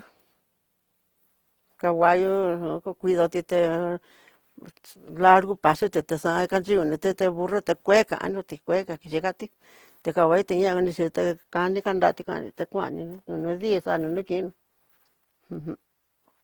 canguallo no nokudotité, largo poxuté taxan kaxhingona ne teté nguete kanó tí kué kaxhikati tekava'a tiña yité kuani kanrati kanti ta nguani kuno dii xa no nokinó ujun.